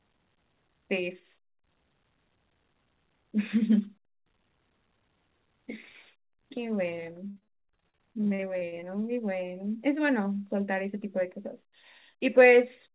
pues. Qué bueno, muy bueno, muy bueno. Es bueno soltar ese tipo de cosas. Y pues,